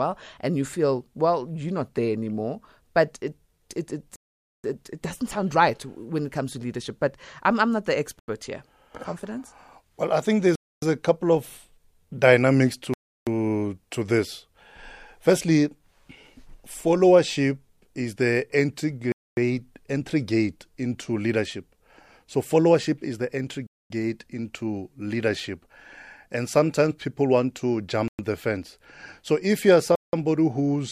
well and you feel well you're not there anymore but it, it, it, it, it doesn't sound right when it comes to leadership. But I'm, I'm not the expert here. Confidence? Well, I think there's a couple of dynamics to to this. Firstly, followership is the entry gate entry gate into leadership. So followership is the entry gate into leadership. And sometimes people want to jump the fence. So if you are somebody who's